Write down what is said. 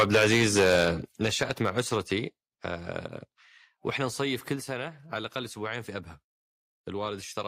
عبد العزيز آه، نشات مع اسرتي آه، واحنا نصيف كل سنه على الاقل اسبوعين في ابها الوالد اشترى